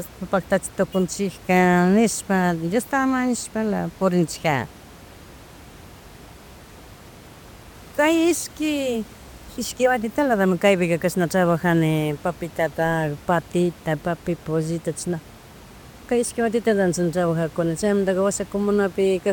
paktachikunchika nishpa. Diosta mañashpala purinchikja. Kay ishki, ishki kapika cashna trabajani, papitata, patita, papi pollituta chashna kay ishki watitalata chashna trabajakuni chaymutaka wsaha comunapika